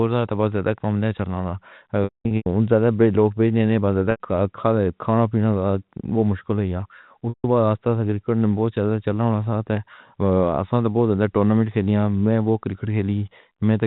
تھا، زیادہ تر لوگ کمزور ہوندے تے مشکل نال گزارا کردے۔ اس دے بعد آہستہ آہستہ کرکٹ چلن لگی تے ٹورنامنٹ ہون لگے۔ میں